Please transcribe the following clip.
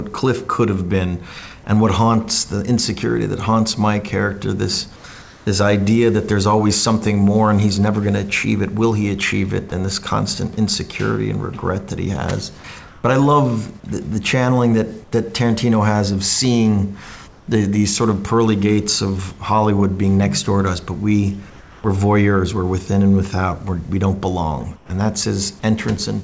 what Cliff could have been, and what haunts the insecurity that haunts my character. This this idea that there's always something more and he's never going to achieve it. Will he achieve it? And this constant insecurity and regret that he has. But I love the, the channeling that that Tarantino has of seeing. The, these sort of pearly gates of Hollywood being next door to us, but we we're voyeurs, we're within and without, we're, we do not belong. And that's his entrance